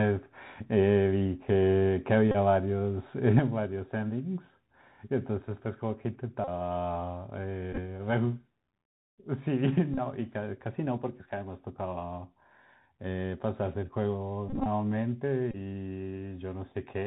eh, vi que, que había varios, eh, varios endings, y entonces pues como que intentaba, eh, regu- sí, no, y ca- casi no, porque es que además tocaba eh, pasarse el juego nuevamente y yo no sé qué